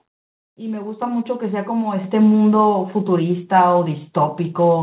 y me gusta mucho que sea como este mundo futurista o distópico,